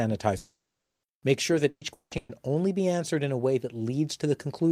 sanitizer's Make sure that each question can only be answered in a way that leads to the conclusion